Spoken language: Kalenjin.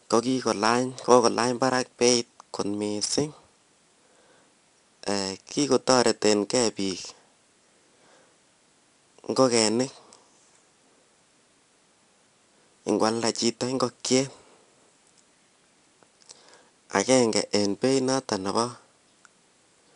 kogokolany barak beit kot mising ki kotoreten ge bik ngokenik ingo alda chito ingokyet agenge en beit noton nebo